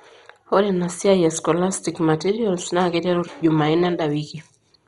Ore inaa siaai e scholastic materials naa keiteru junaine enda wiki.